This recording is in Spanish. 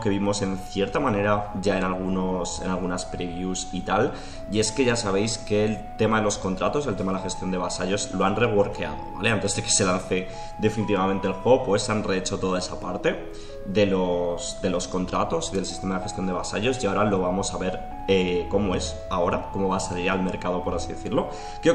que vimos en cierta manera ya en, algunos, en algunas previews y tal, y es que ya sabéis que el tema de los contratos, el tema de la gestión de vasallos, lo han reworkeado, ¿vale? Antes de que se lance definitivamente el juego, pues han rehecho toda esa parte de los, de los contratos del sistema de gestión de vasallos y ahora lo vamos a ver eh, cómo es ahora, cómo va a salir al mercado, por así decirlo. Yo